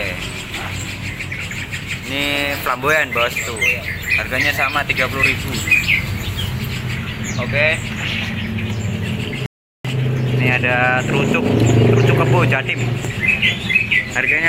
Ini flamboyan bos tuh Harganya sama 30000 oke ini ada terucuk terucuk kebo jatim harganya